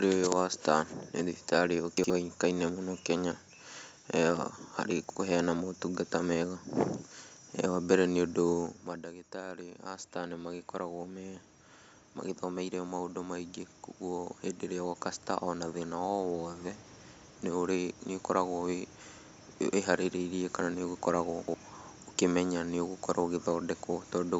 ũyũ wa Star nĩ thibitarĩ ũkĩũĩkaine mũno Kenya harĩ kũheana motungata mega. Wambere, nĩũndũ mandagĩtarĩ a Star nĩmagĩkoragwo me magĩthomeire maũndũ maingĩ kuoguo hĩndĩ ĩrĩa woka Star ona thĩna o wothe, nĩũkoragwo wĩharĩrĩirie kana nĩũgĩkoragwo ũkĩmenya kana nĩũgũkorwo ũgĩthondekwo tondũ